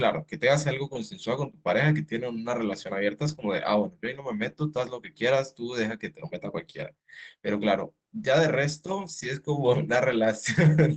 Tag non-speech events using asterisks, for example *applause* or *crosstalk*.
claro, que te hagas algo consensuado con tu pareja, que tienen una relación abierta, es como de, ah, bueno, yo ahí no me meto, tú haz lo que quieras, tú deja que te lo meta cualquiera. Pero claro, ya de resto, sí es como una relación. *laughs*